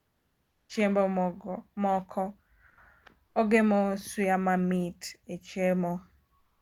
chiemo moko. Ogemo suya mamit e chiemo.